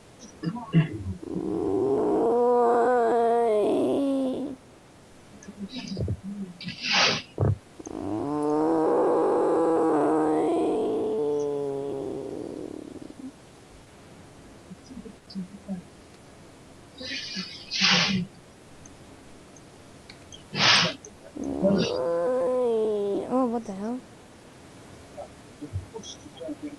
Oh, what the